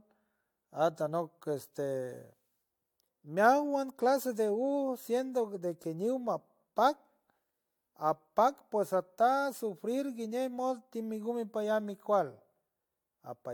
atanok este meawan clase de us siendo de que ñiw mapac, apac pues ata sufrir guiñe mod timi gume payar mi kual, apayam